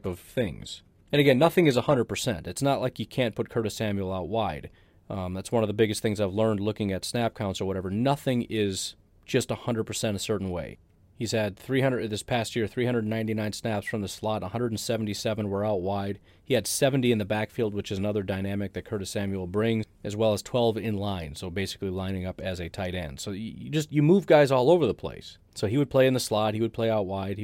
of things. And again, nothing is 100%. It's not like you can't put Curtis Samuel out wide. Um, that's one of the biggest things I've learned looking at snap counts or whatever. Nothing is just 100% a certain way. He's had 300 this past year, 399 snaps from the slot, 177 were out wide. He had 70 in the backfield, which is another dynamic that Curtis Samuel brings, as well as 12 in line, so basically lining up as a tight end. So you just you move guys all over the place. So he would play in the slot, he would play out wide, he